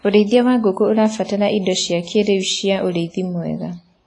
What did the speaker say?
ũrĩithi wa ngũkũ urabtara indo cia kĩiriu cia ũrĩithi mwega